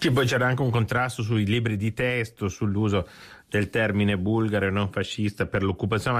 poi c'era anche un contrasto sui libri di testo, sull'uso del termine bulgaro e non fascista per l'occupazione,